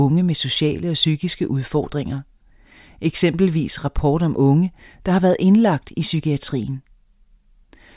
unge med sociale og psykiske udfordringer. Eksempelvis rapport om unge, der har været indlagt i psykiatrien.